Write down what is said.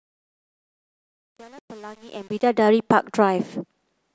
Jalan Tenggiri Jalan Pelangi and Bidadari Park Drive